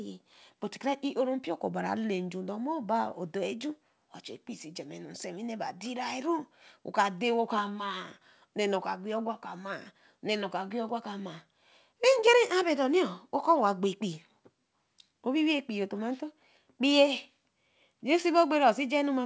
ɛh but kara ɛ'oro mpio kɔ̃ obari ale nju dema- oba- a kɔ̃ ma odor nju chu ɛkpii si jamahu ju we nsiwini naa jira- ɛh wo ka dae wo ka maa oneh nor ka gwaiokwa oka maa neh nor ka gwiiokwa oka maa ti nja- ah bordorni- ɛh okɔ̃ owa gbo ɛkpaii owii owii ɛkpii- oh toma ntito ɛkpii ju si bi gbere si ja ɛnu ma